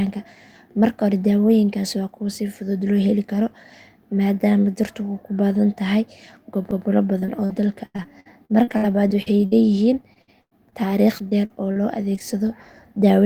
Marka hore daawooyinkaasi waa kuwo si fudud loo heli karo maadaama dhirtu ku badan tahay gobollo badan oo dalka ah. Marka labaad waxay leeyihiin taariikh dheer oo loo adeegsaday